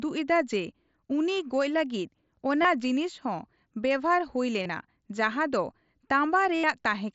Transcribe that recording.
ᱮᱫᱟ ᱡᱮ ᱩᱱᱤ ᱜᱚᱡ ᱞᱟᱹᱜᱤᱫ ᱚᱱᱟ ᱡᱤᱱᱤᱥ ᱦᱚᱸ ᱵᱮᱵᱷᱟᱨ ᱦᱩᱭᱞᱮᱱᱟ ᱡᱟᱸᱦᱟ ᱫᱚ ᱛᱟᱸᱵᱟ ᱨᱮᱭᱟᱜ ᱛᱟᱦᱮᱸᱠᱟᱱᱟ